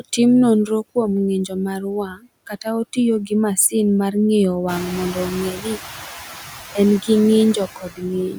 otim nonro kuom ng’injo mar wang’ ka otiyo gi masin mar ng’iyo wang’ mondo ong’e ni en gi ng’injo kod ng’injo."